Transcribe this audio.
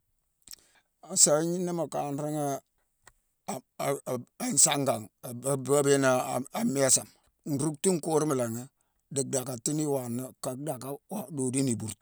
Sagna ni mu kanran ghi an a- a- a sangangh a- a- a- babiyonangh an- an- an méésamma. Nrucktune kuurma langhi, dhii dhackatine i waana ka dhacké-wo-doodune i burtu.